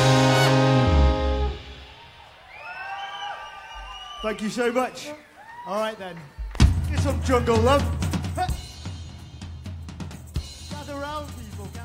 Thank you so much. All right then. Get some jungle love. Gather round, people, gather